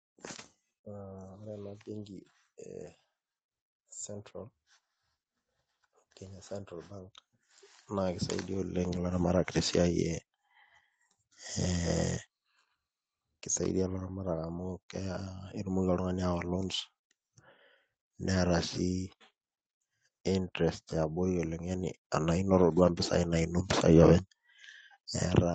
Ore ena benki ee central naa kisaidai oleng' elaramatak tee siai amu ketumoki oltung'ani awa loans Neeta sii interest yabori oleng yaani enainoto oo duo mpisai Naini mpisai openy etaa